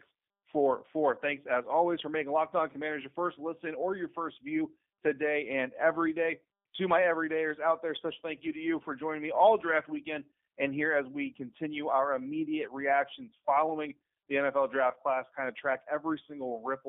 2644. Thanks as always for making Locked On Commanders your first listen or your first view today and every day. To my everydayers out there, special thank you to you for joining me all draft weekend and here as we continue our immediate reactions following the NFL draft class, kind of track every single ripple